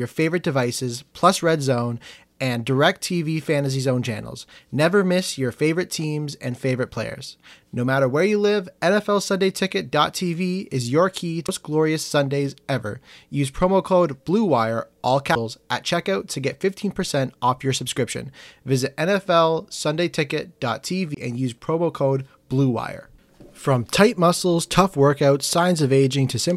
your favorite devices, plus Red Zone, and DirecTV Fantasy Zone channels. Never miss your favorite teams and favorite players. No matter where you live, NFLSundayTicket.tv is your key to most glorious Sundays ever. Use promo code BLUEWIRE, all capitals, at checkout to get 15% off your subscription. Visit NFLSundayTicket.tv and use promo code BLUEWIRE. From tight muscles, tough workouts, signs of aging, to simply